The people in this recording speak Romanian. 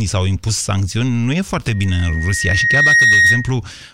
i s-au impus sancțiuni. Nu e foarte bine în Rusia și chiar dacă, de exemplu,